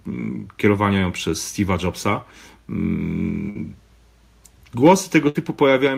kierowania ją przez Steve'a Jobsa. Mm, głosy tego typu pojawiają